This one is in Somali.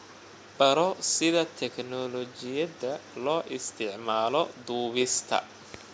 Baro sida tignoolajiyada loo isticmaalo duubista.